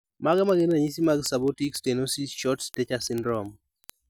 Mage magin ranyisi mag Subaortic stenosis short stature syndrome